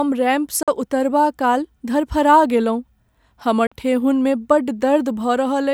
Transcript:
रैंपसँ उतरबा काल धरफरा गेलहुँ। हमर ठेहुनमे बड़ दर्द भऽ रहल